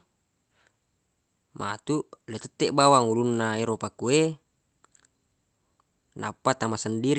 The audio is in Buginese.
matu le tetteq bawang ero ulunna pakue nappa tama sendiri